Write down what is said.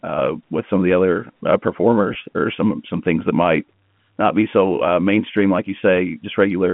uh, with some of the other uh, performers or some some things that might not be so uh, mainstream, like you say, just regular